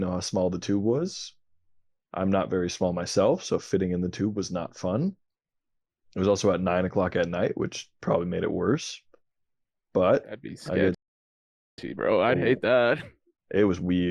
know how small the tube was. I'm not very small myself, so fitting in the tube was not fun. It was also at nine o'clock at night, which probably made it worse. But that'd be sketchy, did, bro. I'd oh. hate that. It was weird